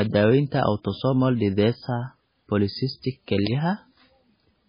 daawaynta autosomal dithesa polycystic kelyaha?